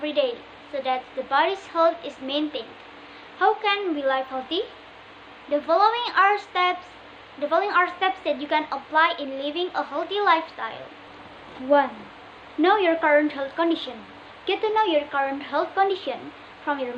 day so that the body's health is maintained. How can we live healthy? The following are steps the following are steps that you can apply in living a healthy lifestyle. 1. Know your current health condition. Get to know your current health condition from your